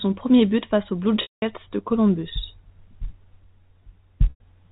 son premier but face aux Blue Jackets de Columbus.